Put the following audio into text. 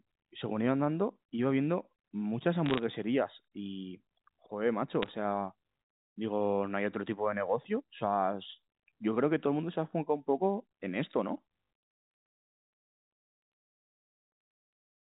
según iba andando, iba viendo muchas hamburgueserías y, joder, macho, o sea, digo, no hay otro tipo de negocio. O sea, es- yo creo que todo el mundo se ha enfocado un poco en esto, ¿no?